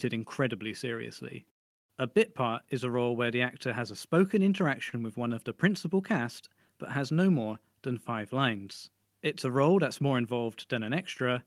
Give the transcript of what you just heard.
incredibly seriously. A bit part is a role where the actor has a spoken interaction with one of the principal cast but has no more than five lines. It's a role that's more involved than an extra,